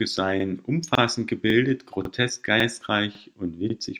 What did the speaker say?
seien „umfassend gebildet, grotesk geistreich und witzig